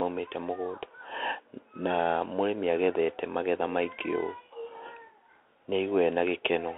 maũmĩte mũgũnda na mũrĩmĩ agethe magetha maingĩ ũũ nĩ aĩgũwaga ena gĩkeno